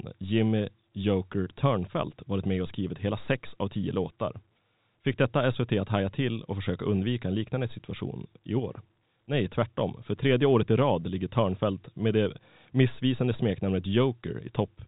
Jimmy Joker Törnfeldt, varit med och skrivit hela sex av tio låtar. Fick detta SVT att haja till och försöka undvika en liknande situation i år? Nej, tvärtom. För tredje året i rad ligger Törnfeldt med det missvisande smeknamnet Joker i topp